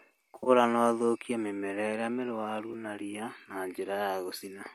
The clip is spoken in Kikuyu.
Munya na ũthũkie mĩmera ĩria mĩrũaru na ria na njĩra ya gũcina